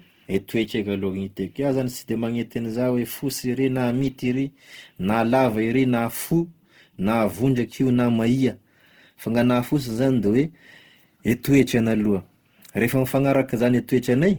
e toetra eky aloha inteko, f'iaho zany sy de magnenty anzao oe fosy iry na mity iry, na lava i na fo, na vondraky io na mahia, fa gn'agnahy fosy zany da hoe e toetrany aloha rehefa mifanaraky zany e toetranay